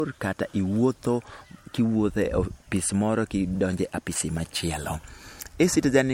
kata iwuotho kiwuothe e opis moro kidonjo e apisi machielo. Ecitizen ni